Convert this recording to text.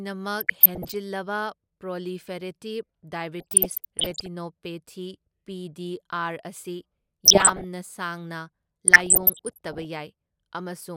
ꯑꯣꯏꯅꯃꯛ, ꯍꯦꯟꯖꯤꯜꯂꯕ proliferative diabetic retinopathy P D R ꯑꯁꯤ ꯌꯥꯝꯅ ꯁꯥꯡꯅ ꯂꯥꯏꯑꯣꯡ ꯎꯠꯇꯕ ꯌꯥꯏ, ꯑꯃꯁꯨꯡ